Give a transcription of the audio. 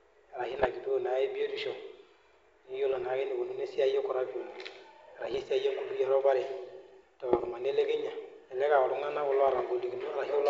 arashu ina kituo naa e biotisho niyiolo naa enikunono esiai ee corruption arashe esiai e erupare tormanir le Kenya, elelek aa iltung; anak kulo oata ing'olikinot arashu